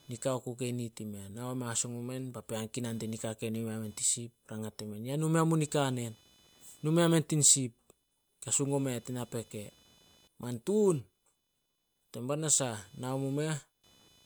nikao ku kei nid i men. Me hasung omen, papean kinan di nika ke nu mea men tin sip. Rangat die men, "Ya nu mea mu nika nen?" "Nu mea men tin sip, hasung omea eh tin napeke." "Mantun!" "Banasah." Nao mu meh,